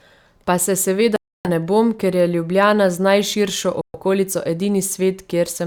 Pa se seveda ne bom, ker je Ljubljana z najširšo okolico edini svet, kjer